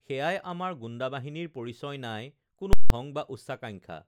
সেয়াই আমাৰ গুণ্ডাবাহিনীৰ পৰিচয় নাই কোনো ঢং বা উচ্চাকাঙ্খা